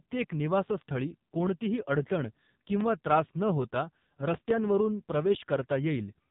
प्रत्येक निवासस्थळी कोणतीही अडचण किंवा त्रास न होता रस्त्यांवरून प्रवेश करता येईल